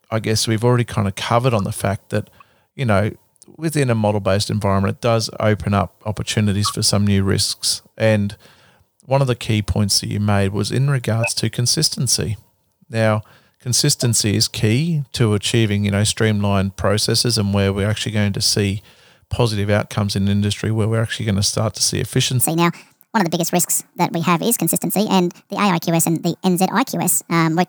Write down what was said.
I guess we've already kind of covered on the fact that you know within a model based environment, it does open up opportunities for some new risks. And one of the key points that you made was in regards to consistency. Now consistency is key to achieving, you know, streamlined processes and where we're actually going to see positive outcomes in industry, where we're actually going to start to see efficiency. Now, one of the biggest risks that we have is consistency, and the AIQS and the NZIQS um, worked